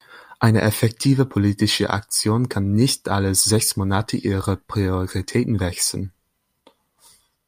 Eine effektive politische Aktion kann nicht alle sechs Monate ihre Prioritäten wechseln.